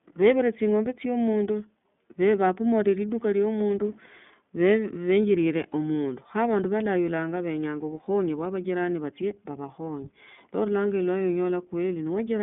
bebile ching’ombe chia omundu, babomole lidusa lia omundu benjirire omundu khe bandu balabilanga benya bukhonyi bwa majirani bachie babakhonye nondanya elwanyi onyola kweli uno ne